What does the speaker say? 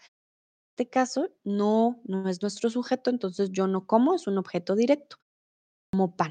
este caso no, no es nuestro sujeto, entonces yo no como, es un objeto directo, como pan.